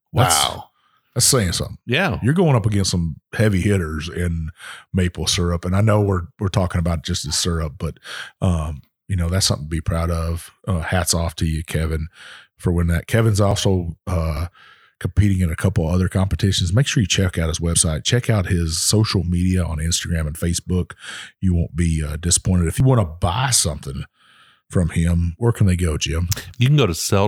Wow. That's, that's saying something. Yeah. You're going up against some heavy hitters in maple syrup. And I know we're, we're talking about just the syrup, but, um, you know, that's something to be proud of. Uh, hats off to you, Kevin, for winning that. Kevin's also, uh, competing in a couple other competitions, make sure you check out his website. Check out his social media on Instagram and Facebook. You won't be uh, disappointed. If you want to buy something from him, where can they go, Jim? You can go to